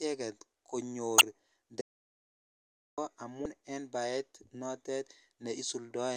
icheket konyor amun en baet notet neisuldoen